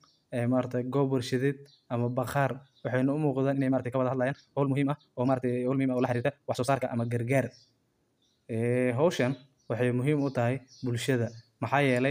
ee maargtahay koob bulshadeed oo baqasr waxana u muqdah inay maargtahay kawala hadlahan hool muhim aah maargtahay oo laxarirtah wax sosartah amah karkar ee hooshan waxay muhim u tahay bulshada waxayeelay